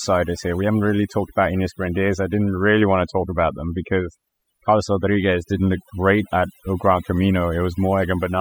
outsiders here, we haven't really talked about Ineos Grenadiers. I didn't really want to talk about them because Carlos Rodriguez didn't look great at O Gran Camino. It was more Egan Bernal